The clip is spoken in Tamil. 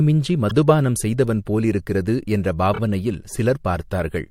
மிதமிஞ்சி மதுபானம் செய்தவன் போலிருக்கிறது என்ற பாவனையில் சிலர் பார்த்தார்கள்.